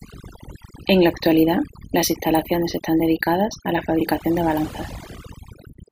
En la actualidad, las instalaciones están dedicadas a la fabricación de balanzas.